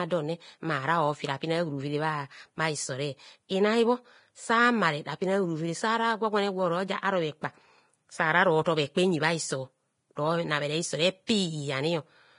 a’don mmo rofi rapin a’huru vere. Inai bho sa mare rapin awuruwere so ja ara gwa gware gwo roja aro ekpa sara rotor ekps enyi bha hiso ronabhere hido re pi anio